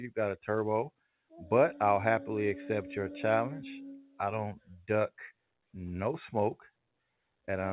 you've got a turbo, but I'll happily accept your challenge. I don't duck no smoke, and I'll